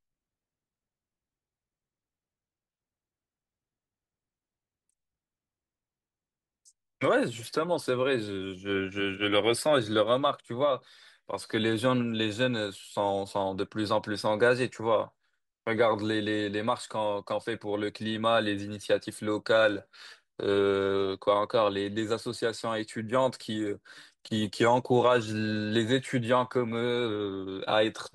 Ouais, justement, c'est vrai, je, je, je, je le ressens et je le remarque, tu vois, parce que les jeunes, les jeunes sont, sont de plus en plus engagés, tu vois. Regarde les, les, les marches qu'on qu'on fait pour le climat, les initiatives locales, euh, quoi encore, les, les associations étudiantes qui, euh, qui, qui encouragent les étudiants comme eux, euh, à être